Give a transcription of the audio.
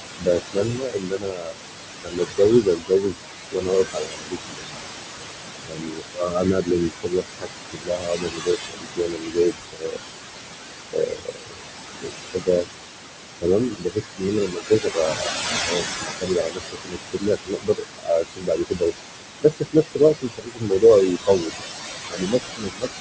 بتمنى ان انا لما اتجوز اتجوز وانا واقف على رجلي يعني يعني ابقى انا اللي مخلص حاجتي كلها انا اللي جايب شقتي انا اللي جايب آه، حاجه تمام بحيث ان انا لما اتجوز ابقى خلاص معتمد على نفسي اعتماد كلي عشان اقدر اشيل بعد كده اسره بس في نفس الوقت مش عايز الموضوع يطول يعني ماكسيمم